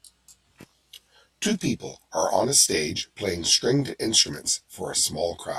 Two people are on a stage playing stringed instruments for a small crowd